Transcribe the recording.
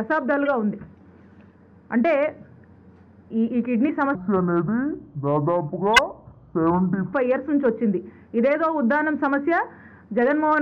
దశాబ్దాలుగా ఉంది అంటే ఈ ఈ కిడ్నీ సమస్య అనేది దాదాపుగా సెవెంటీ ఫైవ్ ఇయర్స్ నుంచి వచ్చింది ఇదేదో ఉద్దానం సమస్య జగన్మోహన్